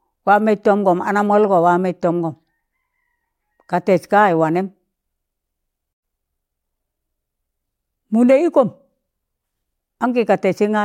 wa mẹz tọmgọm, anamọlgọ wa mẹz tọmgọm, ka tẹz kaị wa nẹm, mụ nẹ ịkọm ankị ka tẹsịn gaị,